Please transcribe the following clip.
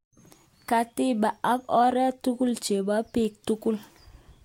Katiba ak oret tugul chepo pik tugul.